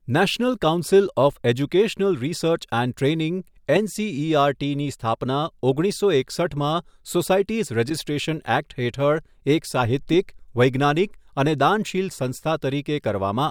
national council of educational research and training એનસીઈઆરટીની સ્થાપના ઓગણીસો એકસઠમાં સોસાયટીઝ રજિસ્ટ્રેશન એક્ટ હેઠળ એક સાહિત્યિક, વૈજ્ઞાનિક અને દાનશીલ સંસ્થા તરીકે કરવામાં